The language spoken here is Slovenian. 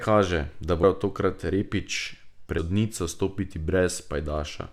kaže, da bo moral tokrat Repić pred sodnico stopiti brez pajdaša.